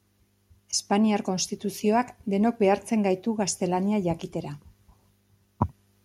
Espainiar Konstituzioak denok behartzen gaitu gaztelania jakitera.